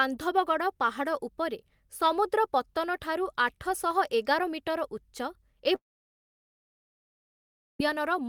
ବାନ୍ଧବଗଡ଼ ପାହାଡ଼ ଉପରେ, ସମୁଦ୍ର ପତ୍ତନଠାରୁ ଆଠଶହ ଏଗାର ମିଟର ଉଚ୍ଚ ଉଦ୍ୟାନର